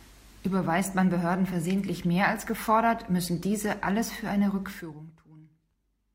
Überweist man Behörden versehentlich mehr als gefordert, müssen diese alles für eine Rückführung tun.